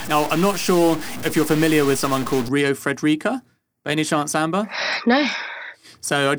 Now, I'm not sure if you're familiar with someone called Rio Fredrika. By any chance, Amber? No. So I